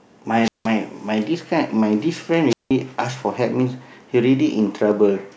my my my this kind my this friend already ask for help means he already in trouble